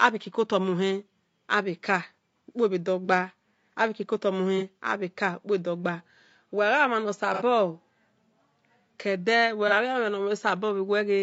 Abhe khie koto muhen ebhe kah ukpo bhedo gba abhe iloe ko to muhe abhe kah ukpo bhe dho gbe uwe ghayi gha omhano ke uwe ghayia omna no uveghe